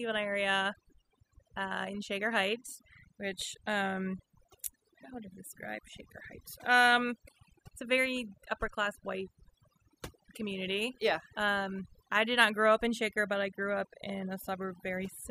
area, uh, in Shaker Heights, which um, how to describe Shaker Heights? Um, it's a very upper class white community. Yeah. Um, I did not grow up in Shaker, but I grew up in a suburb very